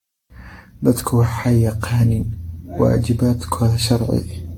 Dadku waxay yaqaaniin waajibaadkooda sharci.